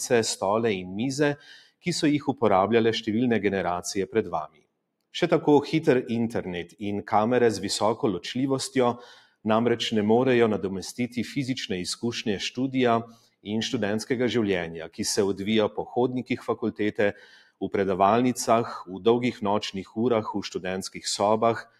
stole in mize, ki so jih uporabljale številne generacije pred vami. Še tako hiter internet in kamere z visoko ločljivostjo, namreč ne morejo nadomestiti fizične izkušnje študija in študentskega življenja, ki se odvija po hodnikih fakultete, v predavalnicah, v dolgih nočnih urah, v študentskih sobah,